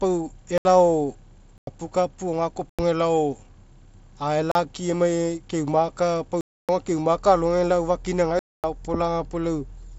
pau elao kapukapu gakua kopoga elao ae'lucky emai keumaka pau isaoga keumaka alogai iau aufakina gaina lao polaga puo lau